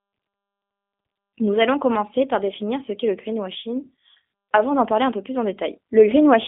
Nous allons commencer par définir ce qu'est le greenwashing avant d'en parler un peu plus en détail. Le greenwashing